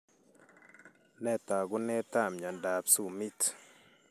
Nee taakunetaab myondap Summitt?